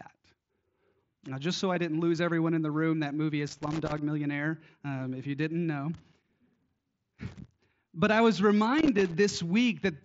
that. Now, just so I didn't lose everyone in the room, that movie is Slumdog Millionaire, um, if you didn't know. But I was reminded this week that